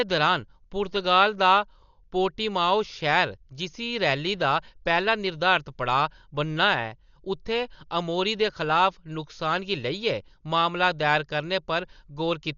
दौरान, पुर्तगाल दा पोर्टिमाओ शैह्‌र जिसी रैली दा पैह्‌‌ला निर्धारत पड़ांऽ बनना ऐ, उत्थै अमौरी दे खलाफ नुकसान गी लेइयै मामला दायर करने पर गौर